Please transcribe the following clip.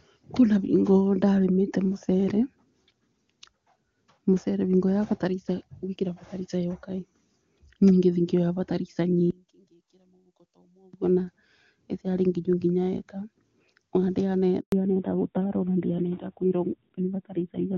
Kwĩna bingo ndarĩmĩte mũcere, mũcere ngoya bataraica ngekĩra bataraica ĩyo kaĩ, niĩ ngĩthiĩ ngĩoya bataraica nyingĩ ngĩkĩra mũbũko ta ta ũmwe ũguo na ndĩarĩ nginyu nginya ĩka, ona ndianenda gũtarwo ona ndianenda kwĩrwo nĩ bataraica igana